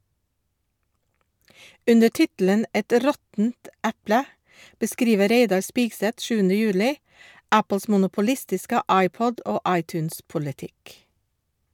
Under tittelen «Et råttent eple» beskriver Reidar Spigseth 7. juli Apples monopolistiske iPod- og iTunes-politikk.